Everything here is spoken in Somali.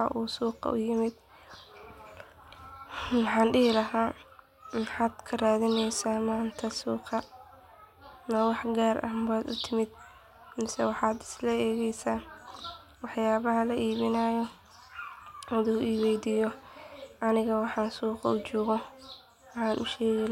uu suuqa u yimid waxaan dhihi lahaa maxaad ka raadinaysaa maanta suuqa ma wax gaar ah baad u timid mise waxaad iska eegaysaa waxyaabaha la iibinayo hadduu i weydiiyo anigana waxaan suuqa u joogo waxaan u sheegi